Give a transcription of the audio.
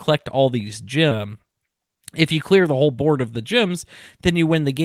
collect all these gems um, if you clear the whole board of the gyms then you win the